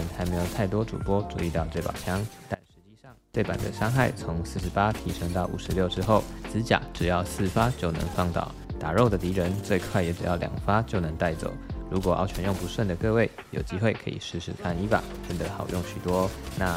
还没有太多主播注意到这把枪，但实际上这把的伤害从四十八提升到五十六之后，指甲只要四发就能放倒。打肉的敌人最快也只要两发就能带走。如果奥拳用不顺的各位，有机会可以试试看一把，真的好用许多。那